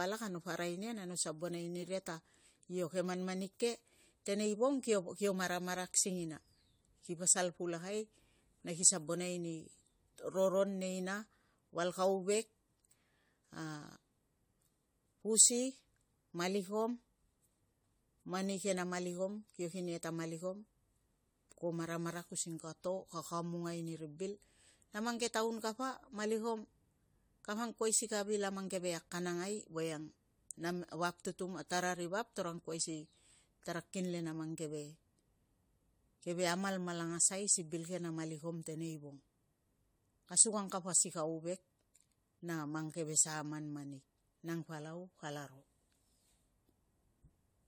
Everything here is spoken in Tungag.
alak a napo arai nia na napo sabonai niria ta io keve manmanik ke, teneivong kio maramarak singina ki pasal pulakai na ki sabonai ni roron nei- na val kauvek, pusi, malikom. Mani ke na malikom kio kin ia ta malikom, ko maramarak using ka to, ka kamungai niri bil. Na mang ke taun kapa, malikom kapa angkuai si ka vil a mang keve akanangai voiang tara ri vap tarapo anguai si tara kinle na mang keve amalmalangasai si bil ke na malikom tenei vong. Asukang kapa si kauvek na mangsa keve manmanik. Nang palau kalaro!